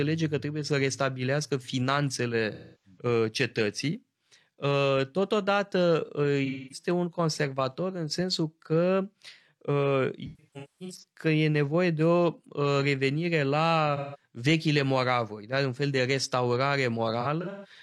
înțelege că trebuie să restabilească finanțele cetății. Totodată un conservator în sensul că e convins că e nevoie de o revenire la vechile moravuri, da? un fel de restaurare morală.